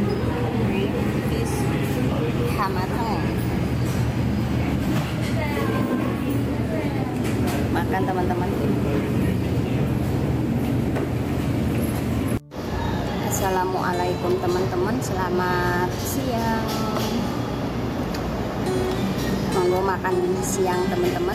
Fish Hamateng Makan teman-teman Assalamualaikum teman-teman Selamat siang monggo eh, makan siang teman-teman